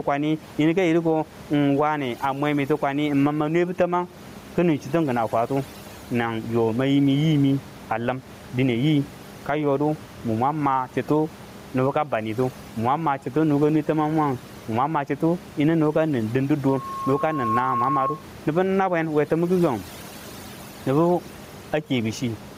tikwani yinu ka yi du ko wane a mweni tikwani m mim mwang nwebu tamang kini chitu kina fwatu nan yi man yi mi yimi a lim, dine i ka yodu mumang chitu nibu kanwe tamangitu mumang ma chitu nibu kanin din didun, nibu kanin nangang nwan madu. Nibu nabwen we timu kikangu nibu a Kebu chi